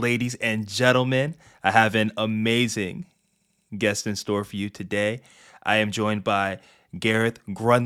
ladies and gentlemen. I have an amazing guest in store for you today. I am joined by Gareth Grundlingh.